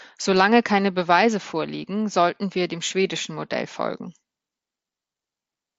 Solange keine Beweise vorliegen, sollten wir dem schwedischen Modell folgen.